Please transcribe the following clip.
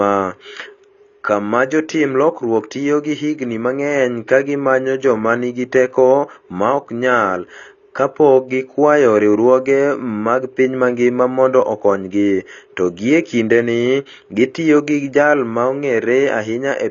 kama jotim lokruok tiyo gi higini mang'eny ka gimanyo joma nigi teko maok nyal kony, kapok gikwayo riwruoge mag piny mangima mondo okonygi, to gie kindeni, gitiyo gi jal mong'ere ahinya e